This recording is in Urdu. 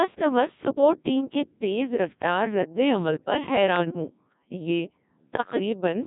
کسٹمر سپورٹ ٹیم کے تیز رفتار ردعمل پر حیران ہوں۔ یہ تقریبا